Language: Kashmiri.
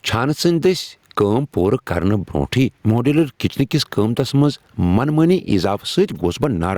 چھانہٕ سٕندۍ دٔسۍ کٲم پورٕ کرنہٕ برونٛہٕے ماڈیولر کچنہٕ کس قیمتس منز منمٲنی اضافہٕ سۭتۍ گووس بہٕ